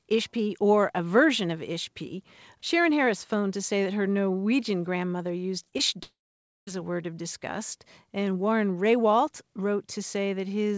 Ishpi or a version of Ishpi. Sharon Harris phoned to say that her Norwegian grandmother used ishda as a word of disgust, and Warren Raywalt wrote to say that his